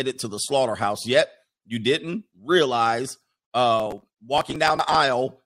headed to the slaughterhouse. Yet you didn't realize uh, walking down the aisle